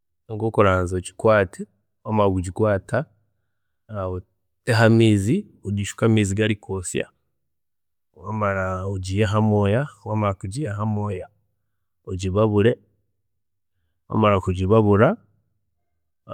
enkoko orabanza ogikwaate wamara kugikwaata ogishukeho amaizi garikwosya, wamara ogiiyeho amooya, wamara kugiiyaho amooya ogibabure, wamara kugibabura